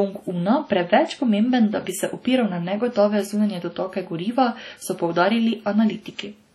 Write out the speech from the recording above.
Džong Una preveč pomemben, da bi se opiral na negotove zunanje dotoke goriva, so poudarili analitiki.